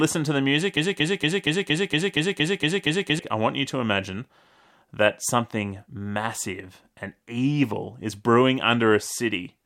listen to the music week, I want you to imagine that something massive and evil is brewing under a city